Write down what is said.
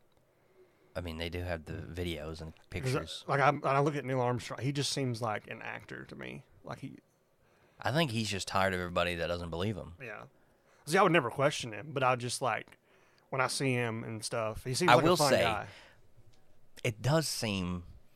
I mean they do have the videos and uh, pictures. Like I, I look at Neil Armstrong, he just seems like an actor to me. Like he, I think he's just tired of everybody that doesn't believe him. Yeah, see, I would never question him, but I just like when I see him and stuff, he seems. I like will a fun say, guy. it does seem.